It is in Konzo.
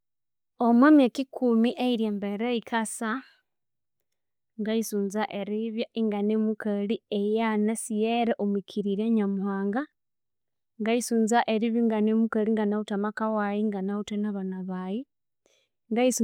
Omwa myaka ikumi eyiri embere eyikasa ngayisunza eribya ingane mukalhi oyu nasaghire omwikirirya nyamuhanga ngayisunza eribya inga ne mukalhi ingana withe amaka waghe inganawithe nabana baghe ngayisunza